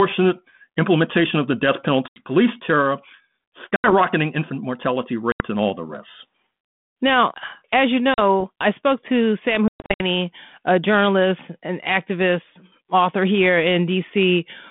implementation of the death penalty, police terror, skyrocketing infant mortality rates, and all the rest. Now, as you know, I spoke to Sam Husseini, a journalist and activist author here in DC